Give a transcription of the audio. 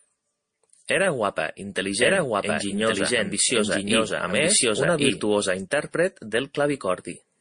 Era guapa, intel·ligent, enginyosa, ambiciosa i, a més una virtuosa intèrpret del clavicordi.